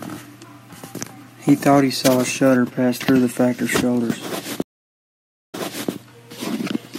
He thought he saw a shudder pass through the Factor's shoulders.